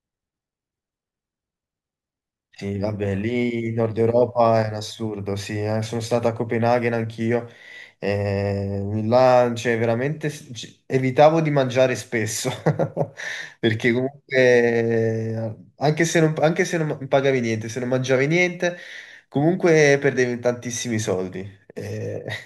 Sì, vabbè, lì in Nord Europa è un assurdo, sì, eh. Sono stato a Copenaghen anch'io, eh, là, cioè, veramente s- c- evitavo di mangiare spesso, perché comunque, eh, anche se non, anche se non ma- pagavi niente, se non mangiavi niente, comunque perdevi tantissimi soldi. eh.